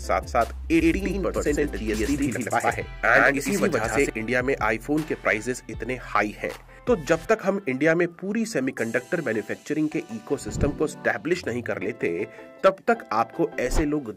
साथ साथ 18 percent GST भी लगता है एंड इसी वजह से इंडिया में आईफोन के प्राइजेस इतने हाई हैं तो जब तक हम इंडिया में पूरी सेमीकंडक्टर मैन्युफैक्चरिंग के इकोसिस्टम को स्टैब्लिश नहीं कर लेते तब तक आपको ऐसे लोग